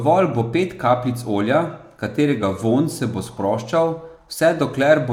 Dovolj bo pet kapljic olja, katerega vonj se bo sproščal, vse dokler